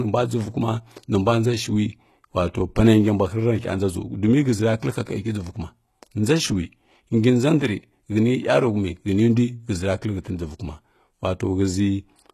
nə mbwa dʒəvvi kuma nə mbwa ndʒa shʒwi wato panə ngya mbwa hər va nə dʒər doni həʒə ra kəllə hahə hy dʒəvvi kuma ndʒa shəwi ngi ndʒa dəghə ri hənə yarəghəumi lənə ndwi həʒə ra kəllə hətən dʒəvoi kuma wato həʒəi